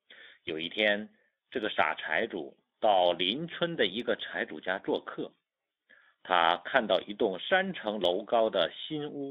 有一天，这个傻财主到邻村的一个财主家做客，他看到一栋三层楼高的新屋，